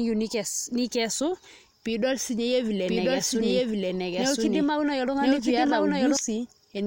nikesu piidol siinye iyie vile nekesuni, neeku kidimayu naai oltung'ani piiata ujuzi